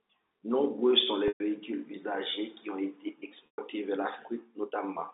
Nombreux sont les véhicules usagés qui ont été exportés vers l'Afrique notamment.